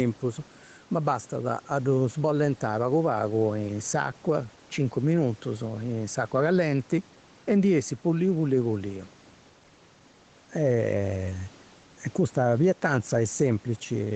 tempus ma bastat a ddu sbollentai pagu pagu in s'acua cincu minutus in s'acua callenti e ndi 'essit puliu puliu puliu. e custa pietanza est semplici